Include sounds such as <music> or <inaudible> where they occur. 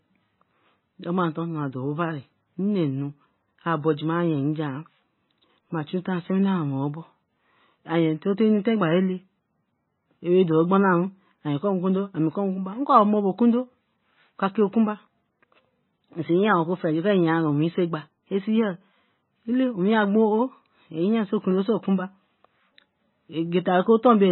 nnenu abojima ayen njian. Ma chu tai sewinara loo obo. <unintelligible> wekondo, wokun ba ami kor awo bo wokundo ka kei okunba. E kor inse ya tima wekondo or okunba kor ayeari owi sa egba. yellae, owin a gbo aowe, say okundo, say okunba. Abe